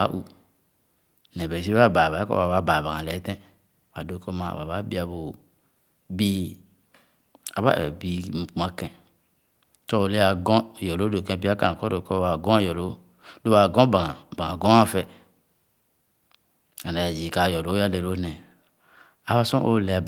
baa!!. Lō kɔ dōō meh-isi wèè baa. ba kɔ waa wa bàà´e bāghàn lɛɛ ten dōō kɔ ma abà baa bia bu bii. aba ɛɛ bii ku kuma kēn sah o´le aa gɔ cyɔlòò dòò kēn pya khana kɔ dō. kɔ waà gɔ zoyɔlo̍o̍. lō waà gɔ bāghàn bāgha̍n gɔ´a afɛ̄h. And, ɛɛ si ká ayɔlòò é´a le lòò néé. Āba sor òò lɛa